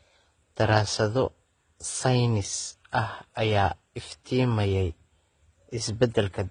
Daraasado saynis ah ayaa iftiimiyay isbeddelka